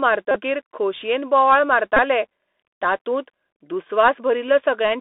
मारतकीर खोशयेन बोवाळ मारताले तातूंत दुस्वास भरिल्लो सगळ्यांच्या.